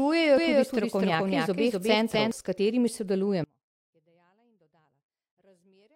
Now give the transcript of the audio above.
tudi strokovnjake iz obeh centrov, s katerimi sodelujemo,"